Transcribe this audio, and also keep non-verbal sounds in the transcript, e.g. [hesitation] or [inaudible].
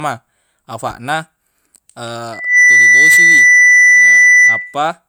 afaq na [hesitation] tuli bosi wi na- nappa